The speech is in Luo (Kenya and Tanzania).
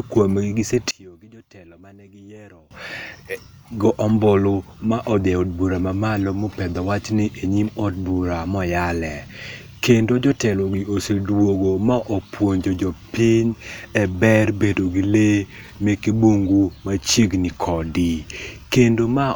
kuom gi gise tiyo gi jotelo mane giyiero gi ombulu modhi eod bura mamalo mopedho wachni enyim od bura ma oyalee. Kendo jotelogi oseduogo ma opuonjo jopiny eber bedo gi lee meke bungu machiegni kodi. Kendo ma